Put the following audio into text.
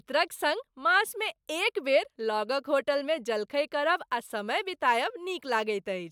मित्रक सङ्ग मासमे एक बेर लगक होटलमे जलखै करब आ समय बितायब नीक लगैत अछि।